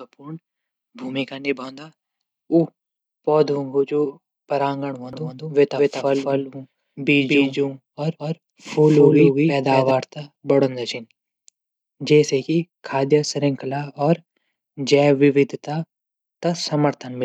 महत्वपूर्ण भूमिका निभांदा ऊ पौधो जू प्रांगण हूंदू फलो बीजों फूलों पैदावार थै भी बढोंदा छिन। जैसे ही खाद्य श्रृंखला और जैव विविधता तै समर्थन